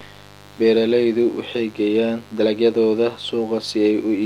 Beeraleydu waxay geeyaan dalagyadooda suuqa si ay u